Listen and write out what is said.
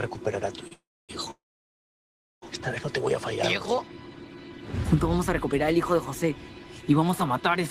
recuperar a tu hijo. Esta vez no te voy a fallar. ¿Hijo? Juntos vamos a recuperar al hijo de José y vamos a matar a esa